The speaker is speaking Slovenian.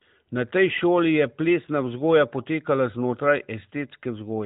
Na tej šoli je plesna vzgoja potekala znotraj estetske vzgoje.